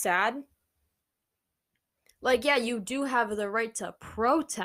sad. Like, yeah, you do have the right to protest.